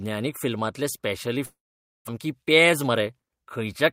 विज्ञानीक फिल्मांतले स्पेशल सामकी पेज मरे. खंयच्या